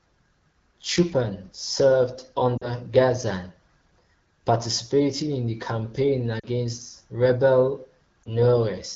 Chupan served under Ghazan, participating in the campaign against the rebel Nauruz.